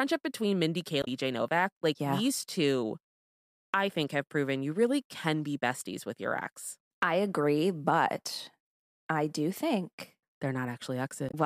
friendship between Mindy Kaling BJ Novak, like yeah. these two, I think have proven you really can be besties with your ex. I agree, but I do think they're not actually exes. Well,